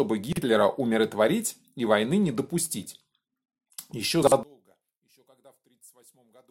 чтобы Гитлера умиротворить и войны не допустить. Еще задолго, еще когда в 1938 году